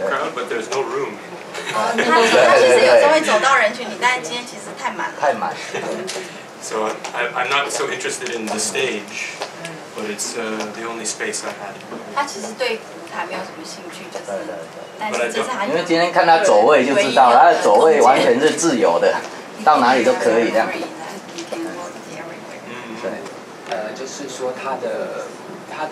crowd, but there's no room. 哦，他他其实有时候会走到人群里，但是今天其实太满了。太满。So I'm not so interested in the stage, but it's the only space I h a d 他其实对舞台没有什么兴趣，就是，但是就是还因为今天看他走位就知道，他的走位完全是自由的。到哪里都可以这样。嗯，对。呃，就是说他的他的